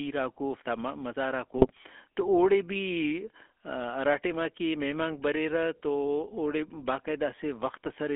پیراکو اوفتا مزاراکو تو اوڑے بھی ہرا ٹائما کہ مہمانک بریرہ تو اوڑے باقاعدہ اسہ وختس ارے